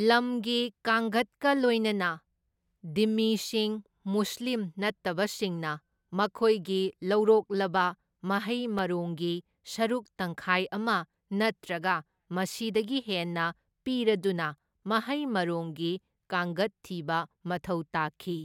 ꯂꯝꯒꯤ ꯀꯥꯡꯒꯠꯀ ꯂꯣꯏꯅꯅ ꯙꯤꯝꯃꯤꯁꯤꯡ ꯃꯨꯁꯂꯤꯝ ꯅꯠꯇꯕꯁꯤꯡꯅ ꯃꯈꯣꯏꯒꯤ ꯂꯧꯔꯣꯛꯂꯕ ꯃꯍꯩ ꯃꯔꯣꯡꯒꯤ ꯁꯔꯨꯛ ꯇꯪꯈꯥꯏ ꯑꯃ ꯅꯠꯇ꯭ꯔꯒ ꯃꯁꯤꯗꯒꯤ ꯍꯦꯟꯅ ꯄꯤꯔꯗꯨꯅ ꯃꯍꯩ ꯃꯔꯣꯡꯒꯤ ꯀꯥꯡꯒꯠ ꯊꯤꯕ ꯃꯊꯧ ꯇꯥꯈꯤ꯫